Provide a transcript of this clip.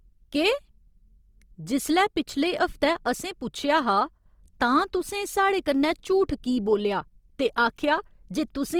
केह्? जिसलै पिछले हफ्तै असें पुच्छेआ हा तां तुसें साढ़े कन्नै झूठ की बोल्लेआ ते आखेआ जे तुसें